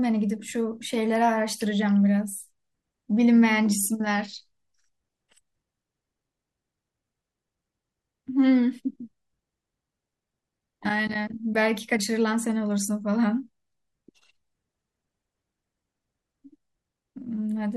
beni gidip şu şeyleri araştıracağım biraz. Bilinmeyen cisimler. Hmm, aynen belki kaçırılan sen olursun falan. Hmm, hadi